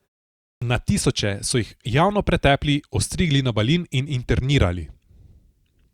Na tisoče so jih javno pretepli, ostrigli na balin in internirali.